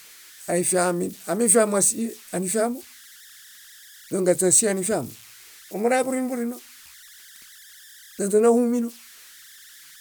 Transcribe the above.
aifiamin. Amifiamo ásie anifiamo? Źongen aśe ásie anifiamo. Omurale burĩburino náźanahumino.